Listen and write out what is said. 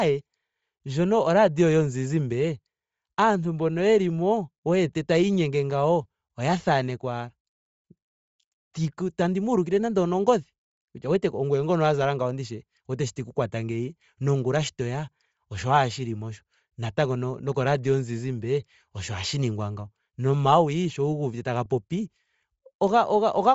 aaye ndjono oradio yomuzizimbe. aantu mbono yeli mo. wu wete taya inyenge ngawo oya thanekwa ashike. Tiiku tandi mu ulikile nando onogodhi. Kutya ongweye ngono wa zala ngawo ndishi. owu wete sho tandi ku kwata ngeyi. nongula sho toya. osho owala shili mo sho. natango noko noko radio yomuzizimbe osho hashi ningwa ngawo. Nomawi sho wuga uvite taga popi. oga- oga